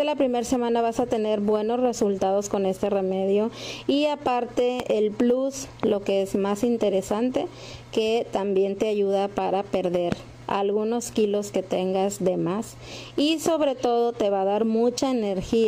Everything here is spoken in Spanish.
la primera semana vas a tener buenos resultados con este remedio. Y aparte el plus, lo que es más interesante, que también te ayuda para perder algunos kilos que tengas de más y sobre todo te va a dar mucha energía.